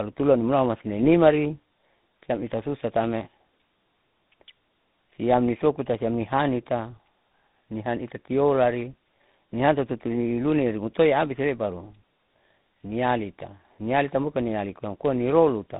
kalo tulu animulaman noinimari siam itasusatame siam nisokutam siamnihanitam nihani tatiorali nian tutuilunia imutoi abisile baru nialita, nialitambukan niali samkoa nirolu